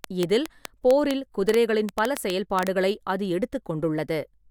இதில், போரில் குதிரைகளின் பல செயல்பாடுகளை அது எடுத்துக் கொண்டுள்ளது.